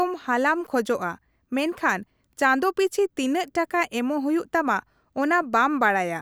ᱫᱚᱢ ᱦᱟᱞᱟᱢ ᱠᱷᱚᱡᱚᱜᱼᱟ, ᱢᱮᱱᱠᱷᱟᱱ ᱪᱟᱸᱫᱚ ᱯᱤᱪᱷᱤ ᱛᱤᱱᱟᱹᱜ ᱴᱟᱠᱟ ᱮᱢᱚᱜ ᱦᱩᱭᱩᱜ ᱛᱟᱢᱟ ᱚᱱᱟ ᱵᱟᱢ ᱵᱟᱰᱟᱭᱟ